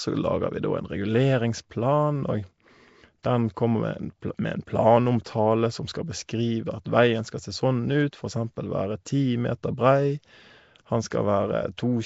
så lager vi da en reguleringsplan, og den kommer med en pl med en planomtale som skal beskrive at veien skal se sånn ut, for eksempel være ti meter brei, han skal være to